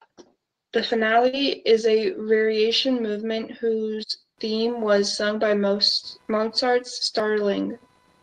The finale is a variation movement whose theme was sung by Mozart's starling.